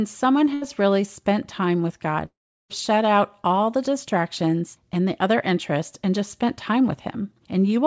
someone has really spent time with God. shut out all the distractions and the other interests and just spent time with Him. And you will